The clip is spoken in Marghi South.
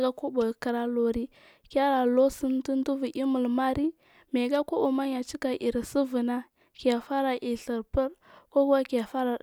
iyi mulmuri mayaga koboma yaci izu vuna kef ra i alhur ukuna kuma kefara di